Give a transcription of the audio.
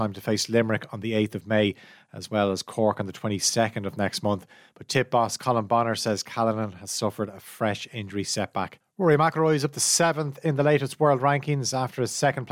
time to face Limerick on the 8th of May, as well as Cork on the 22nd of next month. But Tipp boss Colm Bonnar says Callanan has suffered a fresh injury setback. Rory McIlroy is up to seventh in the latest world rankings after his second